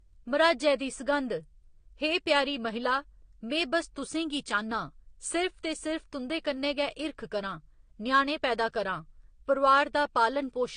मर्‌हाजै दी सघंद, हे प्यारी महिला, में बस तुसेंगी चाह्‌‌‌न्नां, सिर्फ ते सिर्फ तुं'दे कन्नै गै हिरख करांऽ, ञ्याणें पैदा करांs, परोआर दा पालन पोशन